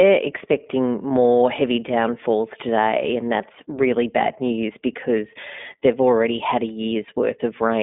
They're expecting more heavy downfalls today, and that's really bad news because they've already had a year's worth of